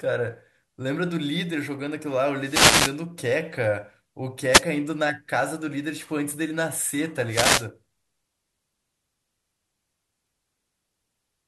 cara. Lembra do líder jogando aquilo lá, o líder xingando o Keka, o Keka indo na casa do líder, tipo, antes dele nascer, tá ligado?